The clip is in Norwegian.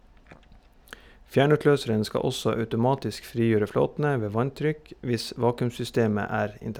Fjernutløseren skal også automatisk frigjøre flåtene ved vanntrykk hvis vakuum-systemet er